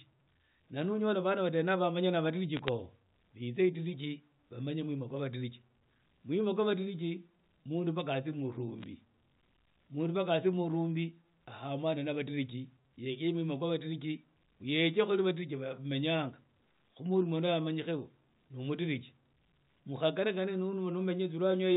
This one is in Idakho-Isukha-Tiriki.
n ani uyola bane bene abo ni badiriji bize idiriji bamanye mwima khwa badiriji mwima khwa badiruji mundu mpaka atsie murumbi mundu mpaka atsie murumbi ahambane na vadiriji yege mwima gwa vadiriji yege khulie badiriji bamenyanga khu mundu mwne uyo amanyikeku khuli mudiriji mkhaganyaganye mudnu ni omenya elwanyi